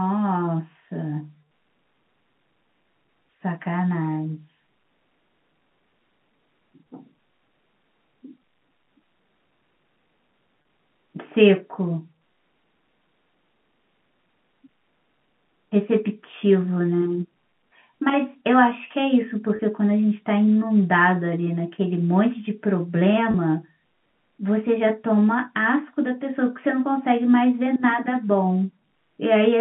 Nossa, sacanagem. Seco, receptivo, né? Mas eu acho que é isso, porque quando a gente está inundado ali naquele monte de problema. você já toma asco da pessoa, porque você não consegue mais ver nada bom. E aí é-